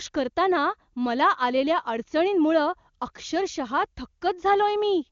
करताना मला आलेल्या अडचणींमुळं अक्षरशः थक्कच झालोय मी!